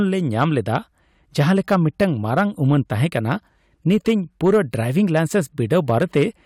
ᱧᱟᱢ ᱞᱮᱫᱟ ᱡᱟᱦᱟᱸ ᱞᱮᱠᱟ ᱢᱤᱫᱴᱟᱝ ᱢᱟᱨᱟᱝ ᱩᱢᱟᱹᱱ ᱛᱟᱦᱮᱸ ᱠᱟᱱᱟ ! ᱱᱤᱛ ᱤᱧ ᱯᱩᱨᱟᱹ ᱰᱨᱟᱭᱵᱷᱤᱝ ᱞᱟᱭᱥᱮᱱᱥ ᱵᱤᱰᱟᱹᱣ ᱵᱟᱨᱮᱛᱮ